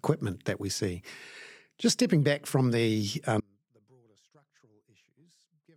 equipment that we see. Just stepping back from the um, given